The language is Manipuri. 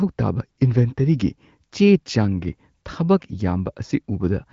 ꯇꯥꯕ ꯏꯟꯚꯦꯟꯇꯔꯤꯒꯤ ꯆꯦ-ꯆꯥꯡꯒꯤ ꯊꯕꯛ ꯌꯥꯝꯕ ꯑꯁꯤ ꯎꯕꯗ,